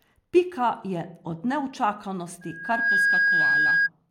Pika je od neučakanosti kar poskakovala.